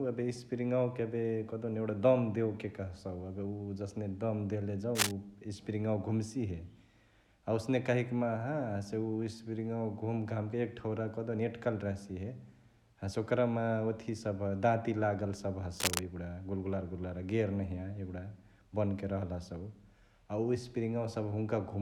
एबे स्पृङवाके एबे कहदिउन एगुडा दम देओके कहसउ एबे उ जसने दम देले जौं उ स्पृङावा घुम्सिहे । अ ओसने कहइक माहा हसे उ स्पृङावा घुमघामके एक ठौरा कहदेउन एट्कल रह्सिहे हसे ओकरमा ओथिहिया सभ दाँती लागल सभ हसौ एगुडा गुलगुलार गुलगुलार गेर नहिया एगुडा बनके रहल हसउ । अ उ स्पृङावा सभ हुन्का